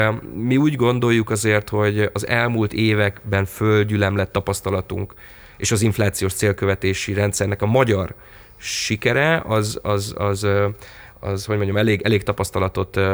Mi úgy gondoljuk azért, hogy az elmúlt években lett tapasztalatunk és az inflációs célkövetési rendszernek a magyar sikere az, az, az, az hogy mondjam, elég, elég tapasztalatot